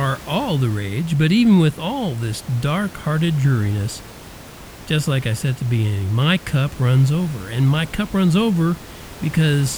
are all the rage, but even with all this dark hearted dreariness, just like I said at the beginning, my cup runs over. And my cup runs over because